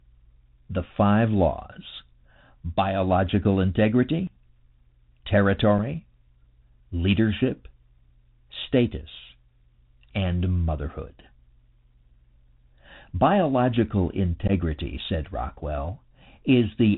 The five laws biological integrity, territory, leadership, status, and motherhood. Biological integrity, said Rockwell, is the